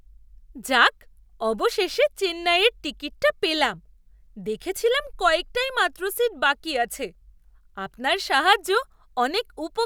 যাক! অবশেষে চেন্নাইয়ের টিকিটটা পেলাম। দেখেছিলাম কয়েকটাই মাত্র সিট বাকি আছে। আপনার সাহায্য অনেক